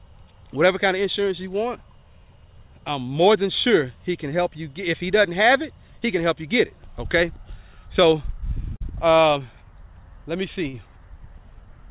whatever kind of insurance you want, I'm more than sure he can help you get. If he doesn't have it, he can help you get it. Okay. So um, let me see